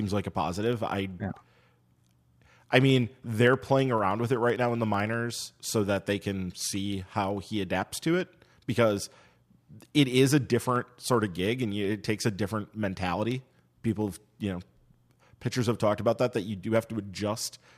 seems like a positive. I yeah. I mean, they're playing around with it right now in the minors so that they can see how he adapts to it because it is a different sort of gig and it takes a different mentality. People, have, you know, pitchers have talked about that that you do have to adjust